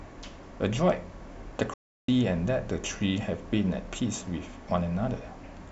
adroit diplomacy and that the three have been at peace with one another